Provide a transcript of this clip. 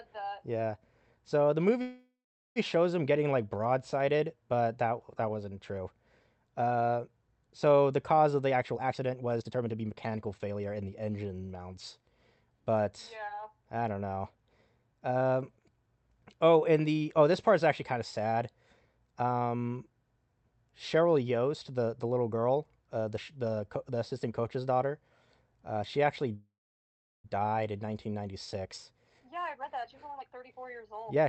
that. Yeah. So the movie shows him getting like broadsided, but that that wasn't true. Uh, so the cause of the actual accident was determined to be mechanical failure in the engine mounts. But yeah. I don't know. Um, oh, and the oh, this part is actually kind of sad. Um, Sheryl Yoast, the the little girl, uh, the the the assistant coach's daughter, uh, she actually died in 1996. Yeah, I read that. She was only like 34 years old. Yeah,